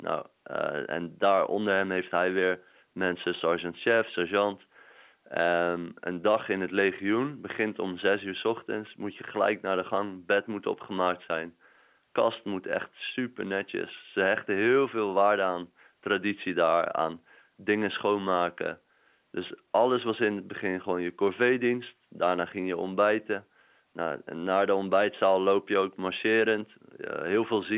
Nou, uh, en daaronder hem heeft hij weer mensen, sergeant-chef, sergeant. Ehm, een dag in het legioen begint om zes uur ochtends. Moet je gelijk naar de gang. Bed moet opgemaakt zijn. Kast moet echt super netjes. Ze hechten heel veel waarde aan traditie daar, aan dingen schoonmaken. Dus alles was in het begin gewoon je corvée-dienst. Daarna ging je ontbijten. Nou, naar de ontbijtzaal loop je ook marcherend. heel veel